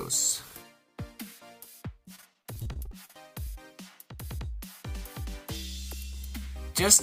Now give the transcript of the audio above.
photos. Just